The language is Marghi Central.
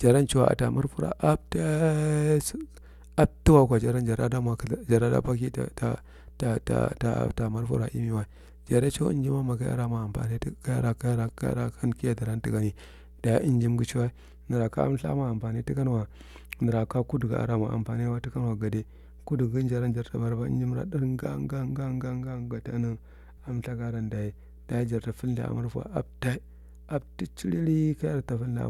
Jaran cuwa, atamarfara aptaasa, aptawakwa jaran jara damwa kalthir, jarada paki ta, ta, ta ta amarfara imiwa. Jarye cuwa cu umjimamma kayaramwa ampanta, kayara, kayara, kayara hankiyadarani. Dayi umjimsi cuwa naraka amlthamwa ampanetakanwa, naraka kudugaramwa ampane wa takanwa gade. Kudugugam jaran jarta barab umjimra ɗar nga, nga, nga, ngatanaramlthaga arankwa dayi. Dayi jarta faldi amarfa apta, apta cilili. Kayata faidi